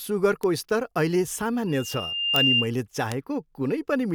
सुगरको स्तर अहिले सामान्य छ अनि मैले चाहेको कुनै पनि